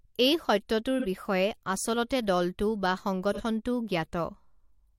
এই সত্যটোৰ বিষয়ে আচলতে দলটো বা সংগঠনটোও জ্ঞাত